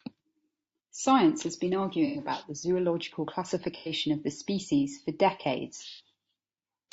Science has been arguing about the zoological classification of the species for decades.